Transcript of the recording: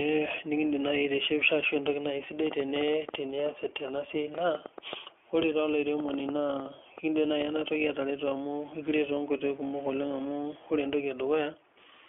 tene nikidim aitishipa arashu entoki sidai Tena siai amu ore era olairemoni naa ekidim ena atareto too nkoitoi kumok amu ore entoki edukuya